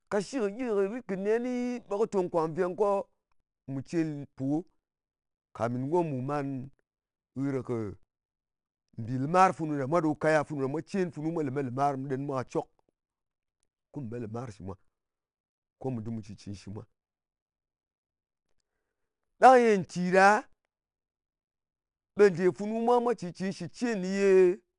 Kashi kɨ gyi kɨ rit kɨ neni, ɓe kɨ tong kò nveng ko mù cen po kàmìn ko mu man ghɨr kɨ mbì lɨmar funu ɗa mwa, ɗo kaya funu ɗa mwa. Cen funu mwa leme lɨmar, ɓe mu ɗen mwa ka cok, kùm me lɨmar shɨ mwa, ko mù dɨm mu cɨn shtcɨn shɨ mwa. Ɗang ye nti nyɨ ɗa, ɓe nde funu mwa cɨn shitcɨn shɨ cen me